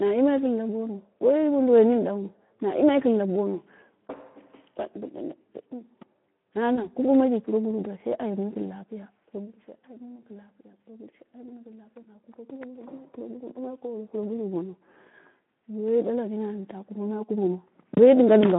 na yimai gɨn la bono, na yimai gin la bono, wai wudu wai mini dang na na yimui gin la beno nuwi na kumma be proguru bilu she eyene, gɨn lapiya proguru she ayene yin lapiya proguru dumoi koro, proguru mono ye bala gɨm wan ta karfi mono ko wai dingha din dingha.